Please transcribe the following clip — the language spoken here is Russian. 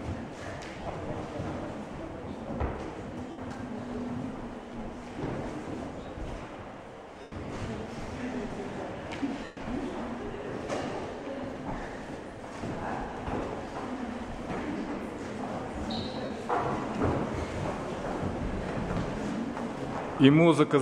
И музыка